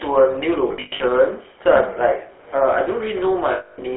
to a new location so I've like uh I don't really know my neighbour